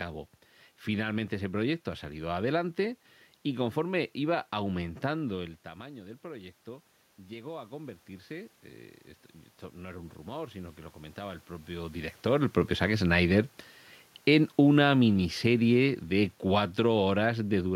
cabo. Finalmente ese proyecto ha salido adelante y conforme iba aumentando el tamaño del proyecto, llegó a convertirse, eh, esto, no era un rumor, sino que lo comentaba el propio director, el propio Zack Snyder, en una miniserie de cuatro horas de